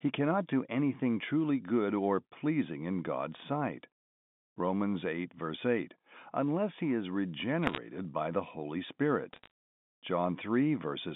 he cannot do anything truly good or pleasing in God's sight. Romans 8, verse 8, unless he is regenerated by the Holy Spirit. John 3, verses